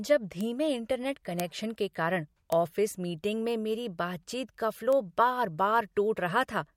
जब धीमे internet connection के कारण ऑफिस मीटिंग में मेरी बातचीत का फ़्लो बार बार टूट रहा था